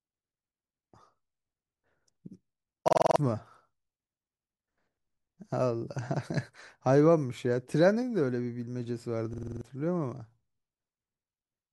mı? Allah. Hayvanmış ya. Trenin de öyle bir bilmecesi vardı hatırlıyorum ama.